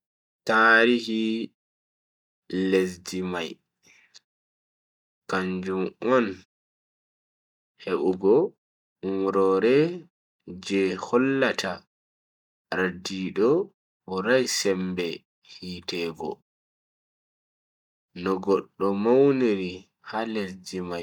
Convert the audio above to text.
Tarihi lesdi mai kanjum on hebugo umroore je hollata ardiido burai sembe hiteego. no goddo mauniri ha lesdi mai